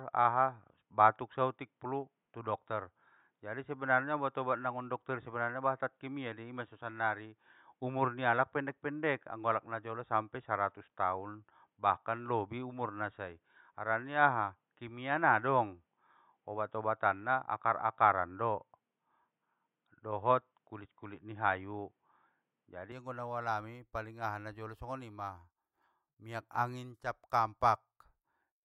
aha, batuk saotik flu! Tu dokter, jadi sebenarna obat obat naggon dokter i sebenarna bahatan kimia dei, ima so sannari umur nialak pendek pendek, anggo alak najolo sampe saratus taon bahkan lobi umurna sai, harana nia aha kimia nadong, obat obatan na akar akaran do, dohot kulit kulit ni hayu. Jadi anggo nau alami najolo songonima, miak angin cap kampak,